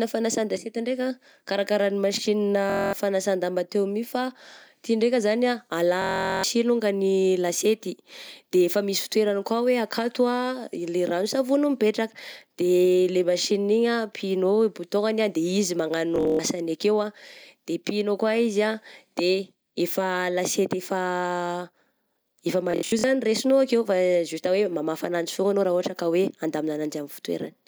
fanasan-dasety ndraika, kara kara ny machine fanasan-damba teo my fa ty ndraika zany ah alahatra sy longany lasety, de efa misy fitoerany koà hoe akato ah ilay rano-savony no mipetraka ,de le machine igny ah pihinao boutton-agny ah de izy manao asany akeo ah, de pihinao koa izy ah de efa lasety efa efa madio zany raisinao akeo fa justa hoe mamafa ananjy foagna anao raha ohatra ka hoe handamina ananjy amin'ny fitoeragny.